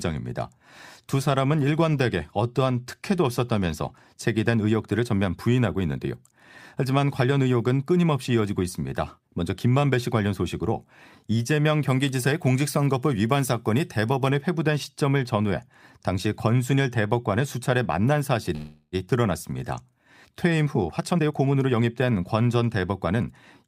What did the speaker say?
본부장입니다. 두 사람은 일관되게 어떠한 특혜도 없었다면서 제기된 의혹들을 전면 부인하고 있는데요. 하지만 관련 의혹은 끊임없이 이어지고 있습니다. 먼저 김만배 씨 관련 소식으로 이재명 경기지사의 공직선거법 위반 사건이 대법원에 회부된 시점을 전후해 당시 권순일 대법관의 수차례 만난 사실이 드러났습니다. 퇴임 후 화천대유 고문으로 영입된 권 전 대법관은